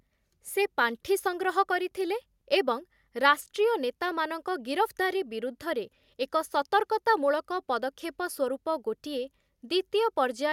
ସେ ପାଣ୍ଠି ସଂଗ୍ରହ କରିଥିଲେ ଏବଂ ରାଷ୍ଟ୍ରୀୟ ନେତାମାନଙ୍କ ଗିରଫଦାରୀ ବିରୁଦ୍ଧରେ ଏକ ସତର୍କତାମୂଳକ ପଦକ୍ଷେପ ସ୍ୱରୂପ ଗୋଟିଏ, ଦ୍ୱିତୀୟ ପର୍ଯ୍ୟାୟର